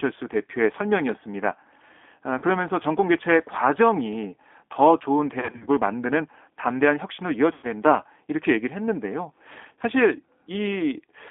안철수 대표의 설명이었습니다. 아, 그러면서 정권 교체 의 과정이 더 좋은 대한민국을 만드는 담대한 혁신으로 이어져야 된다. 이렇게 얘기를 했는데요. 사실 이